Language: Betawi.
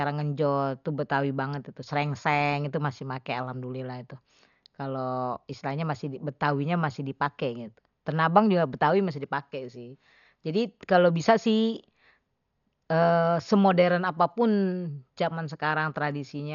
cara ngenjot itu betawi banget itu srengseng itu masih pakai alhamdulillah itu kalau istilahnya masih di betawinya masih dipakai gitu tanah abang juga betawi masih dipakai gitu jadi kalau bisa sih semodern apapun zaman sekarang tradisinya